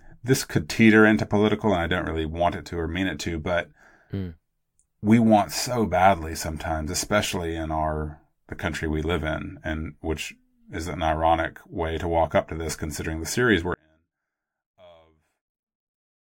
this could teeter into political, and I don't really want it to or mean it to, but mm. we want so badly sometimes, especially in our the country we live in, and which is an ironic way to walk up to this, considering the series we're